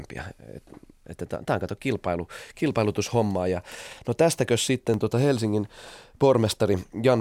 Et, että tämä on kato kilpailu, kilpailutushommaa. Ja no tästäkö sitten tota Helsingin pormestari Jan